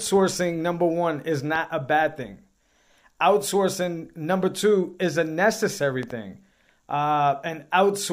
Outsourcing, number one, is not a bad thing. Outsourcing, number two, is a necessary thing. Uh, and